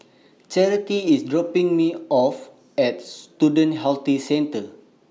Charity IS dropping Me off At Student Health Centre